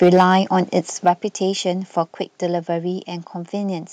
rely on its reputation for quick delivery and convenience